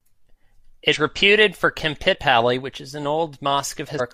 It reputed for Chempittapally which is an old Mosque of historical